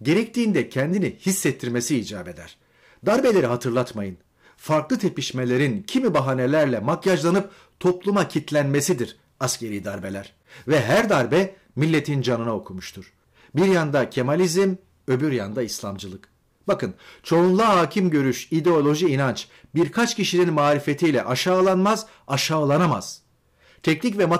gerektiğinde kendini hissettirmesi icap eder. Darbeleri hatırlatmayın. Farklı tepişmelerin kimi bahanelerle makyajlanıp topluma kitlenmesidir askeri darbeler. Ve her darbe milletin canına okumuştur. Bir yanda Kemalizm, öbür yanda İslamcılık. Bakın çoğunluğa hakim görüş, ideoloji, inanç birkaç kişinin marifetiyle aşağılanmaz, aşağılanamaz. Teknik ve